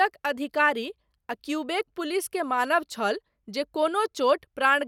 अधिकारी आ Quebec police के मानब छल जे कोनो चोट